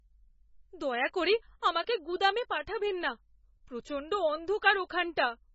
দয়া করে আমাকে গুদামে পাঠাবেন না। প্রচণ্ড অন্ধকার ওখানটা।